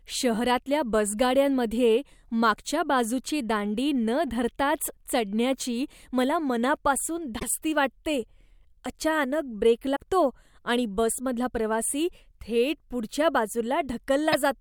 शहरातल्या बसगाड्यांमध्ये मागच्या बाजूची दांडी न धरताच चढण्याची मला मनापासून धास्ती वाटते. अचानक ब्रेक लागतो आणि बसमधला प्रवासी थेट पुढच्या बाजूला ढकलला